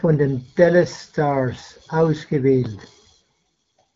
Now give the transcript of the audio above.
von den Dallas Stars ausgewählt.